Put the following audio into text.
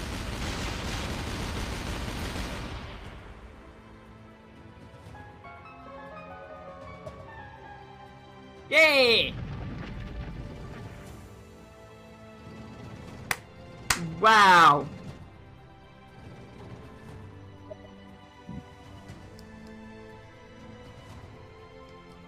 Yay! Wow!